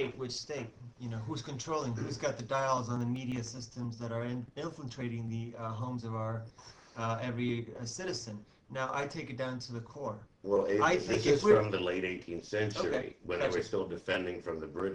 which state? You know, who's controlling, who's got the dials on the media systems that are in, infiltrating the uh, homes of our uh, every uh, citizen? Now, I take it down to the core. Well, it, I think this is from the late 18th century okay, when gotcha. they were still defending from the British.